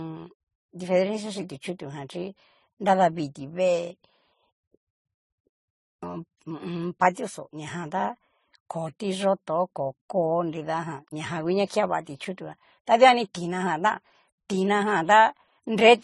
diferencia xhi tikutujan xi nradaviti vée ha ho o on, patio xó ñajan ta ko tiyoto ko koo nridajan ñajan nguña keava ti'chutujan ta dikuani tinajan tán, tina jan ta nreti